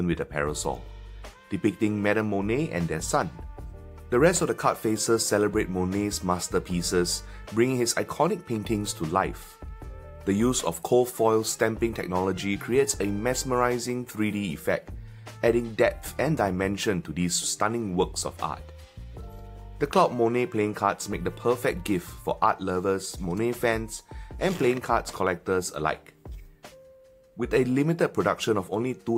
with a Parasol, depicting Madame Monet and their son, the rest of the card faces celebrate Monet's masterpieces, bringing his iconic paintings to life. The use of cold foil stamping technology creates a mesmerizing 3D effect, adding depth and dimension to these stunning works of art. The Claude Monet playing cards make the perfect gift for art lovers, Monet fans, and playing cards collectors alike. With a limited production of only